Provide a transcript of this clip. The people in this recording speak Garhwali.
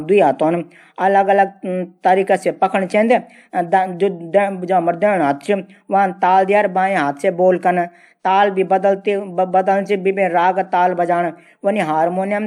थुडा जानकारी हूण चैंद। जन बांसुरी चा त बांसुरी छेदों मा उंगलियां रखण। फिर बासुरी अगने